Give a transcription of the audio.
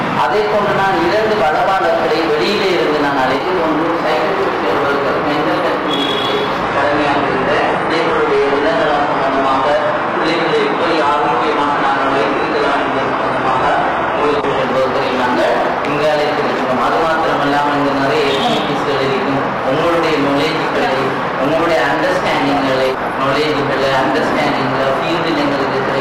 அதே போன்று நான் இரண்டு பலவாளர்களை வெளியிலே இருந்து நான் அழைத்து கொண்டு